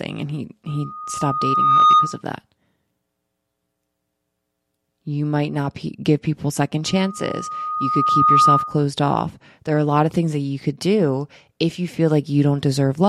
and he he stopped dating her because of that. You might not give people second chances. You could keep yourself closed off. There are a lot of things that you could do if you feel like you don't deserve